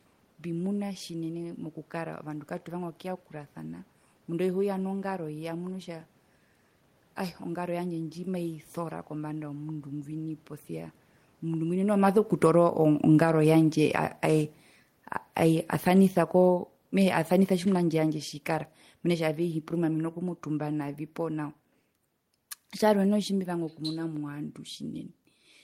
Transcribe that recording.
Mbimuna tjinene omundu auhe uya nongaroye amu kokutja aee ongaro yandje ondjimaisora kombanda omundu ngwina posia omundu ngwina noho maso kutoora ongaro yandje aa ae asanisa koo mehee asanisa tjimuna indji yandje tjikara mena kutjavii porumwe hina kumutumba navi poo nao tjarwe noho tjimbivanga okumuna movandu tjinene